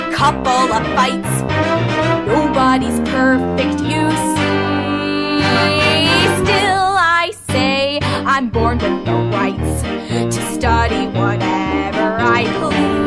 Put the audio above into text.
couple of fights body's perfect see. Still I say I'm born with the rights to study whatever I